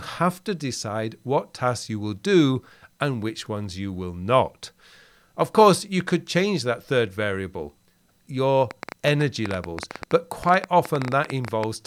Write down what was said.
have to decide what tasks you will do and which ones you will not. Of course, you could change that third variable, your energy levels, but quite often that involves